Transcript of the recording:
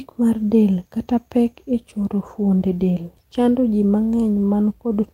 mar del, kata pek e choro fuonde del, chando jii mang'eny man kod